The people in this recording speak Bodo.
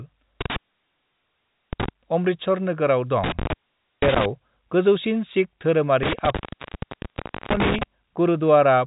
अमृतसर नोगोराव दं, गोजौसिन सिख धोरोमारि गुरुद्वारा